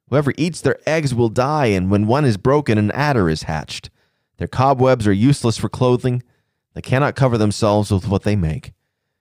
Whoever eats their eggs will die, and when one is broken, an adder is hatched. Their cobwebs are useless for clothing. They cannot cover themselves with what they make.